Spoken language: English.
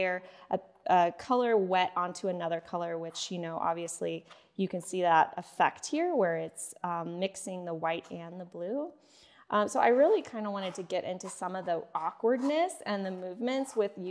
a a color wet onto another color, which, you know, obviously you can see that effect here where it's um, mixing the white and the blue. Um, so I really kind of wanted to get into some of the awkwardness and the movements with